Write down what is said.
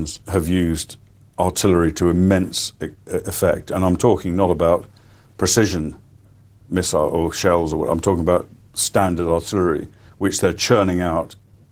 have used artillery to immense effect, and I'm talking not about precision missile or shells, or what, I'm talking about standard artillery, which they're churning out